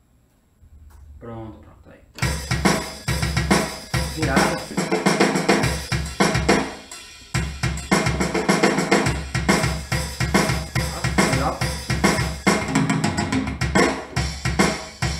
Pronto, pronto, aí. Virada.